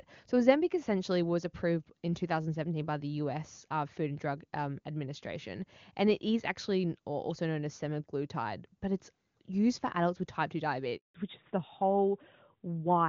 So Ozempic essentially was approved in 2017 by the US uh, Food and Drug um, Administration, and it is actually also known as semaglutide, but it's used for adults with type 2 diabetes, which is the whole wild